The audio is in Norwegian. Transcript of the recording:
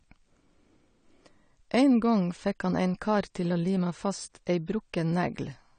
Ein gong fekk han ein kar til å lima fast ei brukken negl.